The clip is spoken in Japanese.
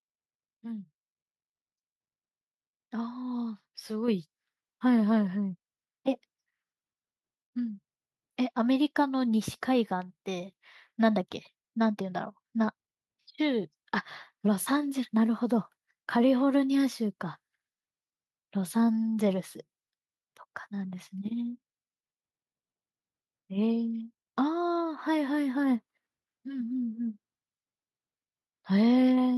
うん。ああ、すごい。はいはいはい。え、うん。え、アメリカの西海岸って、なんだっけなんて言うんだろう。な州、あ、ロサンゼル、なるほど。カリフォルニア州か。ロサンゼルスとかなんですね。えー、ああ、はいはいはい。うんうんうん。え